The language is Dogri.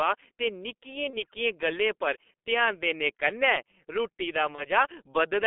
ते निक्कियें-निक्कियें गल्लें पर ध्यान देने कन्नै रुट्टी दा मजा बधदा